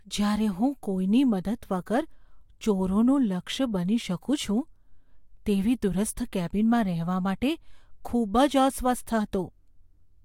જ્યાં હું કોઈની મદદ વગર ચોરોનું લક્ષ્ય બની શકું છું તેવી દૂરસ્થ કેબિનમાં રહેવા માટે ખૂબ જ અસ્વસ્થ હતો.